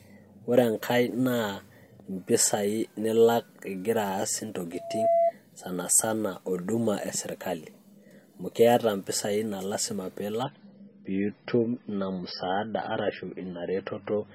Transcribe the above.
ore enkae naa impisai nilak enaake igira aas intokitin sanasana huduma e serkal amuu keeta impisai naa lazima piilak piitum ina msaada arashu inaretoto